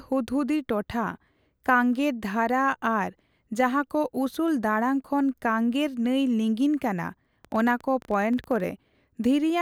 ᱦᱩᱫᱽᱦᱩᱫᱤ ᱴᱚᱴᱷᱟ, ᱠᱟᱝᱜᱮᱨ ᱫᱷᱟᱨᱟ ᱟᱨ ᱡᱟᱦᱟᱸᱠᱚ ᱩᱥᱩᱞ ᱫᱟᱲᱟᱝ ᱠᱷᱚᱱ ᱠᱟᱝᱜᱮᱨ ᱱᱟᱹᱭ ᱞᱤᱸᱜᱤᱱ ᱠᱟᱱᱟ, ᱚᱱᱟᱠᱚ ᱯᱚᱭᱮᱱᱴ ᱠᱚᱨᱮ ᱫᱷᱤᱨᱤᱭᱟᱱ